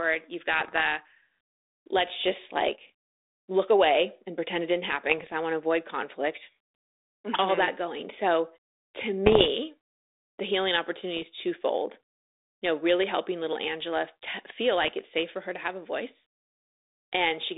you've got the let's just like look away and pretend it didn't happen because i want to avoid conflict mm-hmm. all that going so to me the healing opportunity is twofold. You know, really helping little Angela t- feel like it's safe for her to have a voice and she